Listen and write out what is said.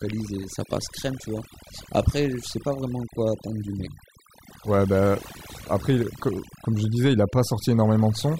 vocalises et ça passe crème, tu vois. Après, je sais pas vraiment quoi attendre du mec. Ouais, ben après, comme je disais, il n'a pas sorti énormément de sons.